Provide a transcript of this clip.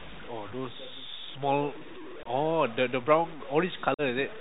oh those small oh the the brown orange color is it